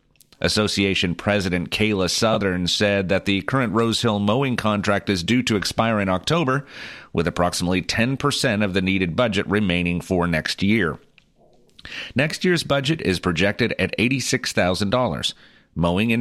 Association President Kayla Southern said that the current Rose Hill mowing contract is due to expire in October, with approximately 10% of the needed budget remaining for next year. Next year's budget is projected at $86,000. Mowing and